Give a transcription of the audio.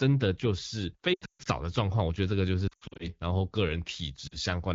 真的就是非常少的状况。我觉得这个就是衰，然后个人体质相关